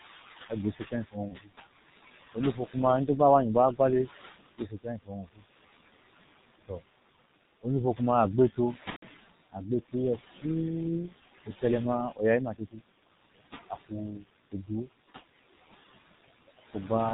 a gba eso kiya igifo mɔmɔ fo onzu fo kuma ide gba awenyi gba wa gba le eso kiya ngifo mɔmɔ mo onwkuma agba eto agba eto eku u eto agba eto eku u eno elema ma oya yima tete aku eduwo okoko ogba